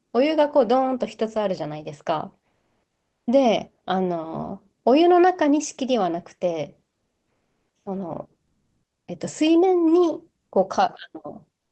お湯がこう、ドーンと一つあるじゃないですか。で、あの、お湯の中に仕切りはなくて、その、えっと、水面に、こう、か、あの、